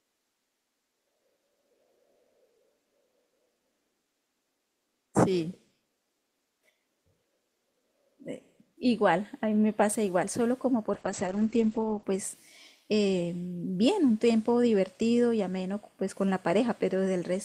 Sí, Igual, a mí me pasa igual, solo como por pasar un tiempo, pues, eh, bien, un tiempo divertido y ameno, pues, con la pareja, pero del resto